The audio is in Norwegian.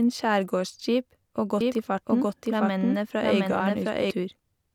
skjærgårdsjeep, og godt i farten, la mennene fra Øygarden ut på tur.